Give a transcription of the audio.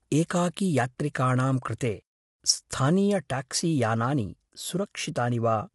एकाकीयात्रिकाणां कृते स्थानीयट्याक्सीयानानि सुरक्षितानि वा